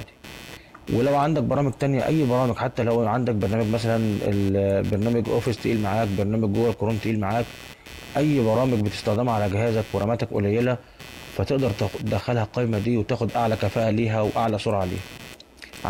ولو عندك برامج تانية اي برامج حتى لو عندك برنامج مثلا برنامج اوفيس تقيل معاك برنامج جوجل كروم تقيل معاك اي برامج بتستخدمها على جهازك وراماتك قليله فتقدر تدخلها القائمه دي وتاخد اعلى كفاءه ليها واعلى سرعه ليها